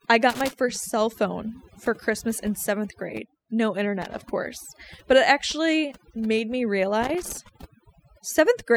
I got my first cell phone for Christmas in seventh grade. No internet, of course. But it actually made me realize seventh